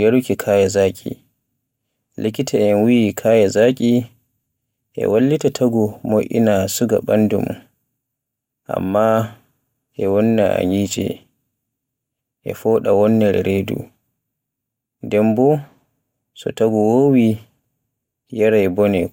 yaruuki kaya zaƙi. Likitaen wiyi kaya zaƙi e wallita taagu moina suga ɓandu mun, amma e wonna nyicce, e foɗa wonnere redu, nden bo so taagu wowi yaari bone